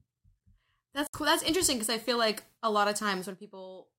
That's cool. That's interesting because I feel like a lot of times when people